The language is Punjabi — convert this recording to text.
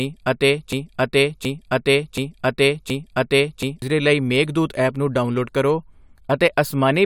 ਅਤੇ ਐਡਵਾਈਜ਼ਰੀ ਲਈ ਮੇਘਦੂਤ ਐਪ ਨੂੰ ਡਾਉਨਲੋਡ਼ ਕਰੋ ਅਤੇ ਅਸਮਾਨੀ